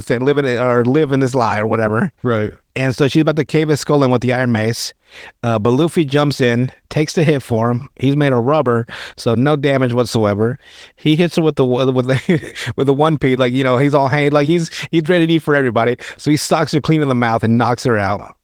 than living or live in this lie or whatever. Right. And so she's about to cave his skull in with the iron mace. Uh, but Luffy jumps in, takes the hit for him. He's made of rubber, so no damage whatsoever. He hits her with the with the with the one piece, like you know, he's all hanged, like he's he's ready to eat for everybody. So he socks her clean in the mouth and knocks her out.